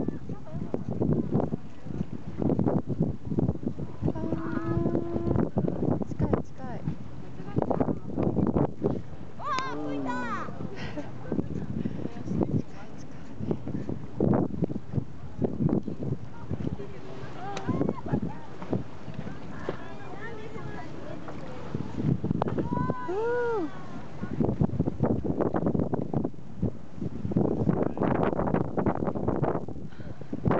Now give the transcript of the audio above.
Woo!